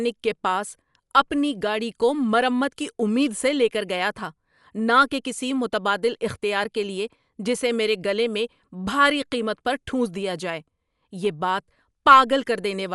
کے پاس اپنی گاڑی کو مرمت کی امید سے لے کر گیا تھا، نہ کہ کسی متبادل اختیار کے لیے، جسے میرے گلے میں بھاری قیمت پر ٹھونس دیا جائے۔ یہ بات پاگل کر دینے